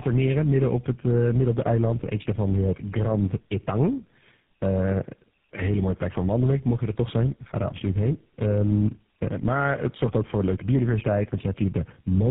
kratermeren midden op, het, midden op de eiland. Eentje daarvan die heet Grand Etang. Een hele mooie plek voor een wandeling. Mocht je er toch zijn, ga daar absoluut heen. Ehm, eh, maar het zorgt ook voor leuke biodiversiteit. Want je hebt hier de